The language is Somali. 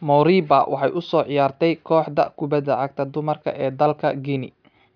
Moriba waxay u soo ciyaartay kooxda kubbada cagta dumarka ee dalka Guinea.